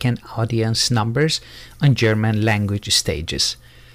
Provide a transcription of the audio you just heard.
audience numbers on German language stages.